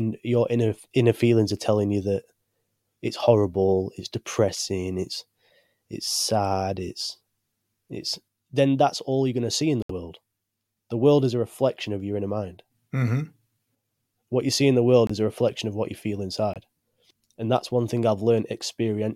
and your inner inner feelings are telling you that it's horrible, it's depressing, it's it's sad, it's it's then that's all you're going to see in the world. The world is a reflection of your inner mind. Mm-hmm. What you see in the world is a reflection of what you feel inside. And that's one thing I've learned experientially